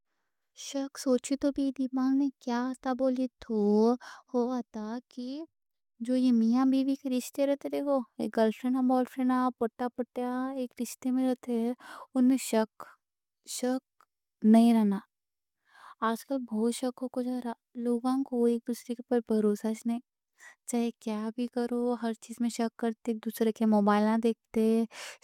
شک سوچی تو دماغ میں کیا آتا بولے تو، وہ آتا کہ یہ میاں بیوی کے رشتے رہتے، دیکھو۔ گرل فرینڈ، بوائے فرینڈ، پٹا پٹا، ایک رشتے میں رہتے۔ ان میں شک، شک نہیں رہنا۔ آج کل بہت شک ہو گیا ہے، لوگاں کو ایک دوسرے پہ بھروسہ نہیں، چاہے کیا بھی کرو۔ ہر چیز میں شک کرتے، ایک دوسرے کے موبائل نہ دیکھتے۔